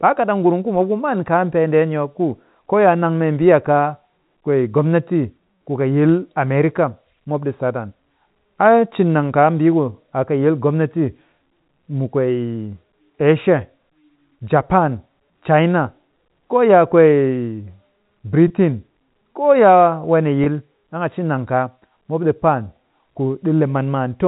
Ɓe a kat a ngurum ku mop ku man kaa pee ndeeni mop ku koo yi a nang membii a kaa kwee gomnati ku ka yil america, mop ɗi sat an. A ci nang kaa mbii ku a kɨ yil gomnati mu kwee asia, japan, china, koo yi a kwee britain, koo yi a wanne yil, ɗang a cin nang kaa, mop ɗi pɨ an ku ɗi le man maan